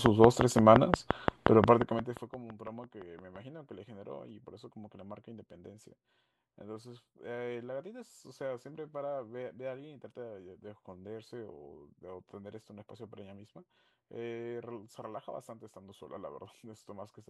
sus dos, tres semanas, pero prácticamente fue como un trauma que me imagino que le generó y por eso como que la marca Independencia. Entonces, eh, la gatita es, o sea, siempre para ver a alguien y trata de, de esconderse o de obtener esto un espacio para ella misma. Eh, rel- se relaja bastante estando sola, la verdad, esto más que